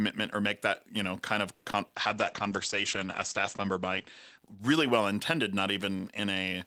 commitment or make that you know kind of con- have that conversation a staff member might really well intended not even in a